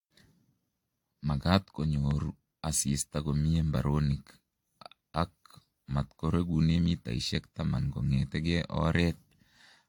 Makat konyoru asista komye mbaronik ak matkoregune mitaishek taman kong'ete oret